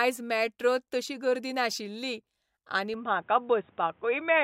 ,आयज मॅट्रोंत तशी गर्दी नाशिल्ली, आनी म्हाका बसपाकूय मेळ्ळें.